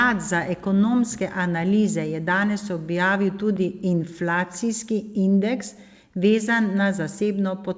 Urad za ekonomske analize je danes objavil tudi inflacijski indeks, vezan na zasebno